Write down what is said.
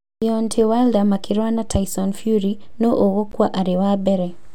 Deontay Wilder makĩrũa na Tyson Fury, nũ ũkũgũa arĩ wa mbere